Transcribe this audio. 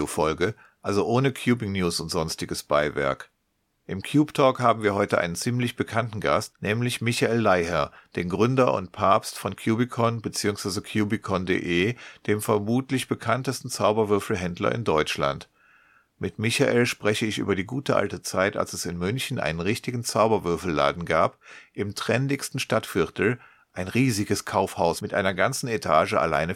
Interviewfolge, also ohne Cubing News und sonstiges Beiwerk. Im Cube Talk haben wir heute einen ziemlich bekannten Gast, nämlich Michael Leiher, den Gründer und Papst von Cubicon bzw. Cubicon.de, dem vermutlich bekanntesten Zauberwürfelhändler in Deutschland. Mit Michael spreche ich über die gute alte Zeit, als es in München einen richtigen Zauberwürfelladen gab, im trendigsten Stadtviertel, ein riesiges Kaufhaus mit einer ganzen Etage alleine